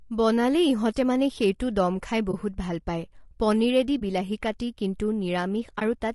বনালে ইহঁতে মানে সেইটো ডম খাই বহুত ভাল পায় পনীৰেদি বিলাহি কাটি কিন্তু নিৰামিষ আৰু